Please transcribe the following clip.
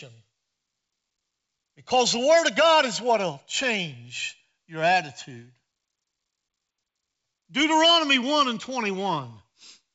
because the Word of God is what will change your attitude. Deuteronomy 1 and 21.